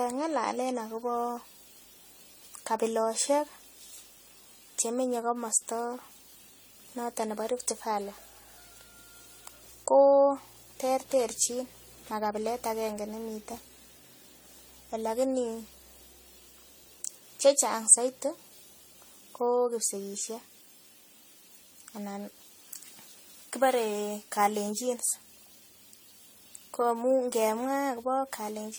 Ngeng'alalen akobo kabilosiek chemenye komosta noton nebo Rift valley ko terterchin ma kabilet agenge nemiten lakini chechang soiti ko kipsigisiek anan kibore kalenjins ko ngemwaa akobo kalenjins